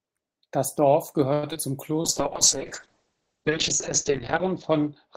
Das Dorf gehörte zum Kloster Ossegg, welches es den Herren von